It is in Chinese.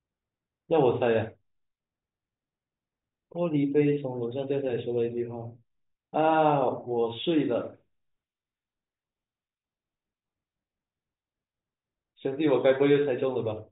要我猜呀、玻璃杯从楼上掉下来说了一句话啊，我睡了，兄弟，我该不会又猜中了吧？